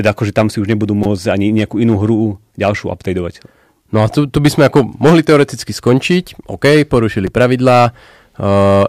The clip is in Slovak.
Teda akože tam si už nebudú môcť ani nejakú inú hru ďalšiu updateovať. No a tu, tu by sme ako mohli teoreticky skončiť, OK, porušili pravidlá, uh,